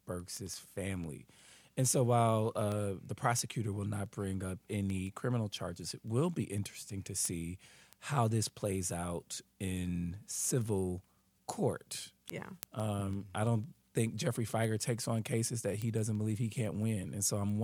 Burks' family. And so while uh, the prosecutor will not bring up any criminal charges, it will be interesting to see how this plays out in civil court. Yeah. Um, I don't think Geoffrey Fieger takes on cases that he doesn't believe he can't win. And so I'm